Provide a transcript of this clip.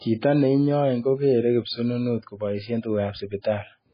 Chito neinyoin kokere kipsununut koboisie tugukab sipitali